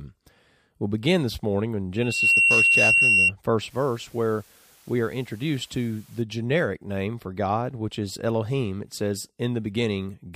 We'll begin this morning in Genesis, the first chapter, in the first verse, where we are introduced to the generic name for God, which is Elohim. It says, In the beginning,